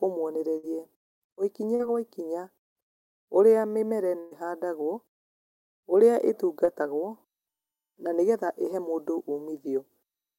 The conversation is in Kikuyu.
ũmuonererie ikinya gwa ikinya, ũrĩa mĩmera ĩno ĩhandagwo, ũrĩa ĩtungatagwo, na nĩgetha ĩhe mũndũ ũmithio,